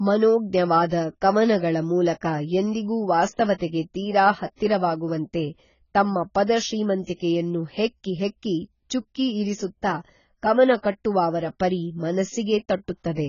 ಮನೋಜ್ಞವಾದ ಕವನಗಳ ಮೂಲಕ ಎಂದಿಗೂ ವಾಸ್ತವತೆಗೆ ತೀರಾ ಹತ್ತಿರವಾಗುವಂತೆ ತಮ್ಮ ಪದ ಶ್ರೀಮಂತಿಕೆಯನ್ನು ಹೆಕ್ಕಿ ಹೆಕ್ಕಿ ಚುಕ್ಕಿ ಇರಿಸುತ್ತಾ ಕವನ ಕಟ್ಟುವ ಅವರ ಪರಿ ಮನಸ್ಸಿಗೇ ತಟ್ಟುತ್ತದೆ